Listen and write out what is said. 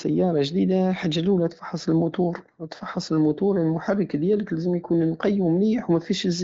سيارة جديدة الحاجة الاولى اتفحص الموتور اتفحص الموتور للمحرك ديالك لازم يكون مقي ومليح ومفيهش